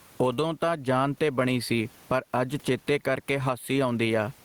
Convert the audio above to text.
ਓਦੋਂ ਤਾਂ ਜਾਨ ਤੇ ਬਣੀ ਸੀ ਪਰ ਅੱਜ ਚੇਤੇ ਕਰ ਕੇ ਹਾਸੀ ਆਉਂਦੀ ਆ.